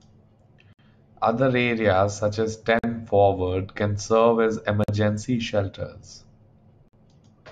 Other areas, such as Ten Forward, can serve as emergency shelters.